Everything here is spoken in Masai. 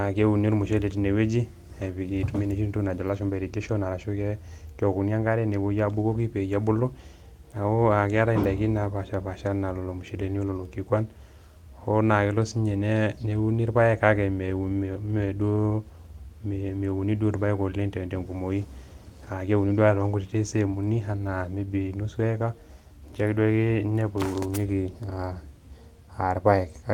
keuni ormushele tine wueji nepiki entoki najo ilashumba irrigation arashu kewokuni enkare nepuoi abukoki peyie ebulu, neeku aake eetai ndaikin napaashipaasha ena lelo musheleni o lelo kikuan. Hoo naa elo siinye neuni irpaek kake me me duo meuni duo irpaek oleng' te te ng'umoi aake euni duo too nkuti seemuni enaa maybe nusu eeka nje duake ninepu eunieki aa aa irpaek,